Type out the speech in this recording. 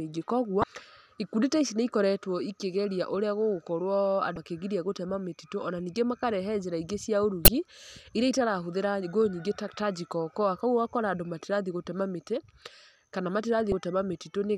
mĩingĩ. Koguo, ikundi ta ici nĩ ikoretwo ikĩgeria ũrĩa gũgũkorwo andũ makĩgiria gũtema mĩtitũ, ona ningĩ makarehe njĩra ingĩ cia ũrugi, irĩa itarahũthĩra ngũ nyingĩ ta ta jiko okoa. Kũguo ũgakora andũ matirathi gũtema mĩtĩ, kana matirathiĩ gũtema mĩtitũ